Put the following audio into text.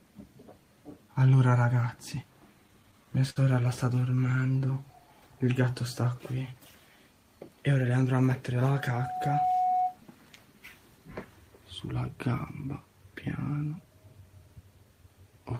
Allora ragazzi, mia sorella sta dormendo, il gatto sta qui e ora le andrò a mettere la cacca sulla gamba, piano.